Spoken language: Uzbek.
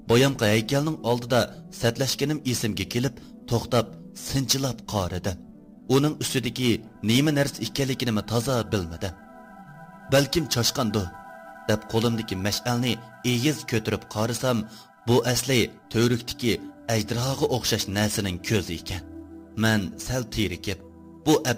boyamqa haykalning oldida satlashganim esimga kelib to'xtab sinchilab qoridim uning ustidagi nima narsa ekanligini toza bilmadim balkim choshqandu deb qo'limdagi mash'alni egiz ko'tirib qorisam bu asli to'rikdiki ajdirhog'i o'xshash narsaning ko'zi ekan man sal terikib bu